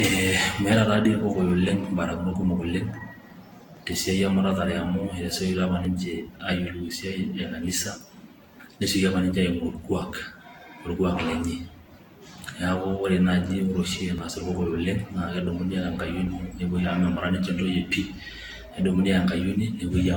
meeta taadii ikokoyok ibarakinot kumok oleng' tesiai emuratare, amu atasiekito apa ninche ayiolou esiai ekanisa neyiolou okuak lenye , neeku ore naaji enas ikokoyok oleng' keumuni ake engayioni neyai